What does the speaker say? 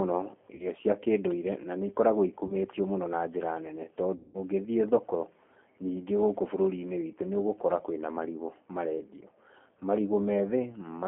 mũno, irio cia kĩndũire, na nĩ ikoragwo ikumĩtio mũno na njĩra nene. Tondũ ũngĩthiĩ thoko nyingĩ gũkũ bũrũri-inĩ witũ ni ũgũkora kwĩna marigũ marendio, marigũ methĩ,